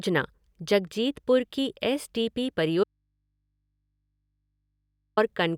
जगजीतपुर की S T P परियोजना और